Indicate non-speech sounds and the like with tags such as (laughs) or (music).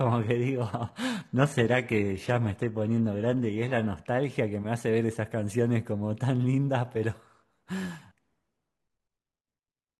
como que digo, (laughs) ¿no será que ya me estoy poniendo grande y es la nostalgia que me hace ver esas canciones como tan lindas, pero